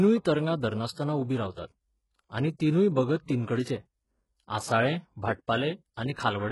तिनूय तरंगा धरनासतना उबीं रावतात, आनी तिनूय भगत तीनकडेचे, आसाळें, भाटपाले आनी खालवडें